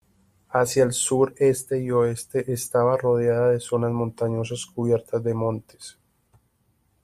Hacia el sur, este y oeste estaba rodeada de zonas montañosas cubiertas de montes.